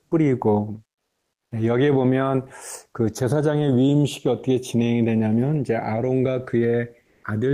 뿌리고 예, 여기에 보면 그 제사장의 위임식이 어떻게 진행이 되냐면 이제 아론과 그의